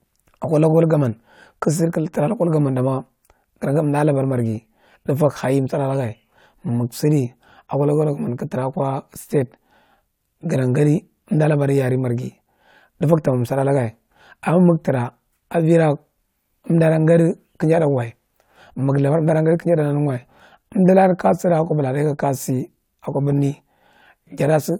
ako local goman kagha sidi kagha tra local goman da mo ga ta gadi umda labar marghi thufagu haiye budda alaga, ma gha sidi a ko local gaman ka gha tra ko state, ga ta gadi unda labar yare marghi thuthfagu tano sudda laga, a ma ga tra avira, umda da gadi kiyad thurth guwa ma gu labar ga da gadi kiyadda ranin ye umdi laka kaja sidi akōbula deka ja si ako ibrimi jada